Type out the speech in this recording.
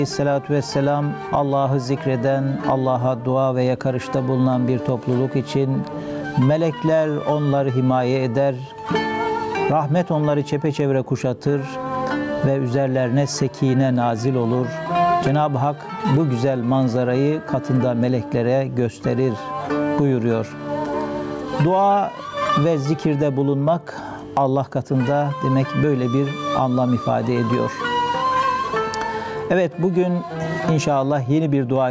Aleyhisselatü Vesselam Allah'ı zikreden, Allah'a dua ve yakarışta bulunan bir topluluk için melekler onları himaye eder, rahmet onları çepeçevre kuşatır ve üzerlerine sekine nazil olur. Cenab-ı Hak bu güzel manzarayı katında meleklere gösterir buyuruyor. Dua ve zikirde bulunmak Allah katında demek böyle bir anlam ifade ediyor. Evet bugün inşallah yeni bir dua